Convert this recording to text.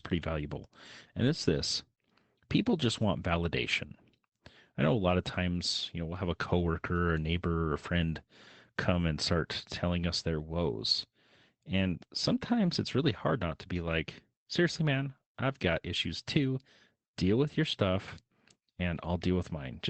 pretty valuable. And it's this people just want validation. I know a lot of times, you know, we'll have a coworker or a neighbor or a friend come and start telling us their woes. And sometimes it's really hard not to be like, seriously, man, I've got issues too. Deal with your stuff and I'll deal with mine.